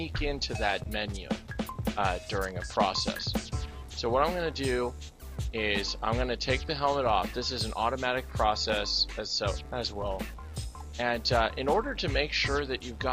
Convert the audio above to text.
into that menu uh, during a process. So what I'm going to do is I'm going to take the helmet off. This is an automatic process as, so, as well. And uh, in order to make sure that you've got